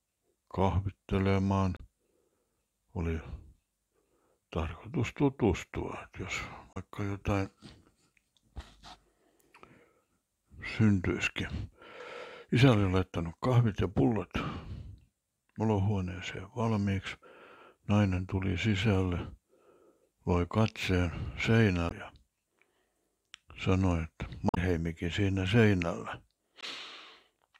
kahvittelemaan. Oli tarkoitus tutustua, että jos vaikka jotain syntyisikin. Isä oli laittanut kahvit ja pullat olohuoneeseen valmiiksi. Nainen tuli sisälle, loi katseen seinälle ja sanoi, että Mannerheimikin siinä seinällä.